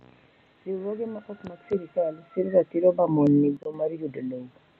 Riwruoge ma ok mag sirkal siro ratiro ma mon nigo mar yudo lowo.